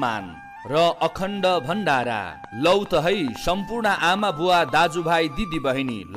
सम्मान र अखण्ड भण्डारा लौ त है सम्पूर्ण आमा बुवा दाजुभाइ दिदी बहिनी